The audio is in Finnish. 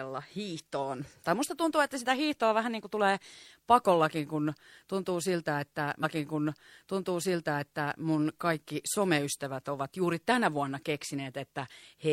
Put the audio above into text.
hiihtoon. Tai musta tuntuu, että sitä hiihtoa vähän niin kuin tulee pakollakin, kun tuntuu siltä, että mun kaikki someystävät ovat juuri tänä vuonna keksineet, että